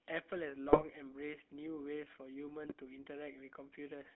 Apple has long embraced new ways for human to interact with computers